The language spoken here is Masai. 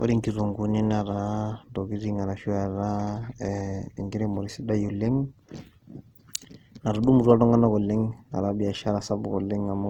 ore nkitunkuuni netaa ntokitin ashu etaa, enkiremore sidai oleng. natudumutua iltunganak oleng. apa biashara sidai oleng amu